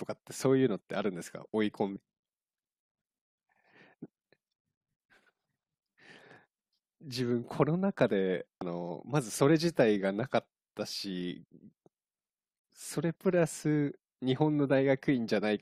かってそういうのってあるんですか追いコン自分コロナ禍で、の、まずそれ自体がなかったし、それプラス日本の大学院じゃない